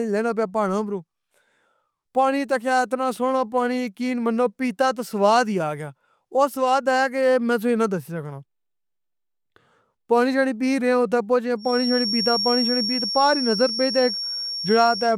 لہنا پیا پہاڑاں اوپروں، پانی تخیّا اتنا سوہنرڑا پانی یقین منو پیتا تے سواد ہی آگیا، او سواد آیا کے مین تُوسا کی نئی دَس سگنا۔ پانی شانی پی ریاں اتھے پہنچے آں پانی شانی پیتا پار ہی نظر پائی طے ہِیک جہرڑآ اکھدے آ